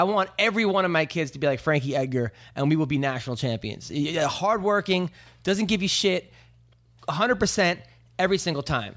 want every one of my kids to be like Frankie Edgar, and we will be national champions. Hardworking, doesn't give you shit. 100% every single time.